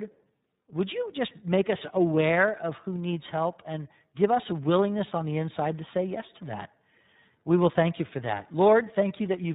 would you just make us aware of who needs help and give us a willingness on the inside to say yes to that? We will thank you for that. Lord, thank you that you've